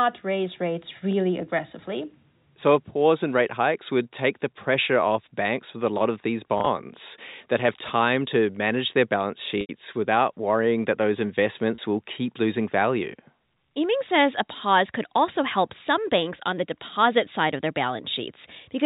raise rates really aggressively. So, a pause in rate hikes would take the pressure off banks with a lot of these bonds that have time to manage their balance sheets without worrying that those investments will keep losing value. Yiming says a pause could also help some banks on the deposit side of their balance sheets because